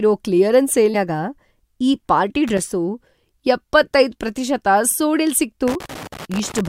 clearance ಸೇಲ್ನ್ಯಾಗ್ ಈ party dress ಎಪ್ಪತೈದು ಪ್ರತಿಶತ ಸೋಡಿಲ್ ಸಿಗ್ತು, ಇಷ್ಟ್‌